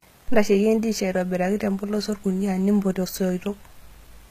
Ntasheyie endish aitobiraki tempolos orkunia nimput isoitok.